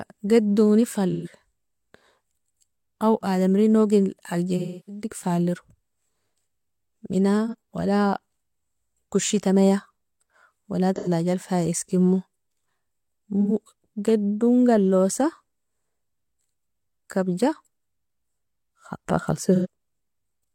gidoni fa awo adamri nogel agjin gadig fa alero, mina wala koshitamia wala talajal fa iskemo gidong alosa kabja fa khalsero.